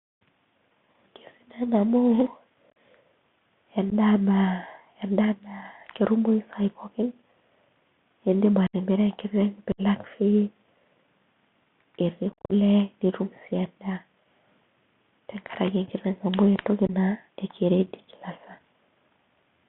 Kesidan amu endaa na ketumoyu isaai pookin iidim atimira enkiteng' pee ilak fee etii kule tenkaraki enkiteng' naa keready kila saa.